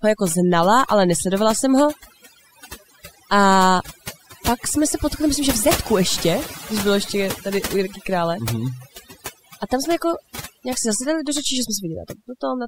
ho jako znala, ale nesledovala jsem ho. A pak jsme se potkali, myslím, že v Zetku ještě, když bylo ještě tady u Jirky Krále. Mm-hmm. A tam jsme jako nějak se zase dali do řeči, že jsme se viděli na tom, na tom